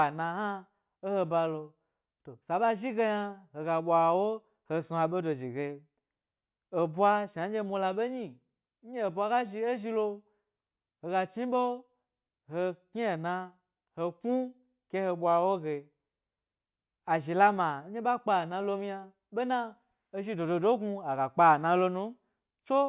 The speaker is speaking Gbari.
ena hna e he balo, sa ɓa zhi ge yna hega ɓwa ewo he snu aɓe do zhi gee ebwa shna nɗye mula ɓe nyi nɗye ebwa ga zhi e zhilo hega chni ɓe he kni eno ha knu ke he ɓwa'wo ge azhi lama nɗye ɓa kpa ena lom yna ɓena ezhi dodo gnu aga kpa ena lo nu m tso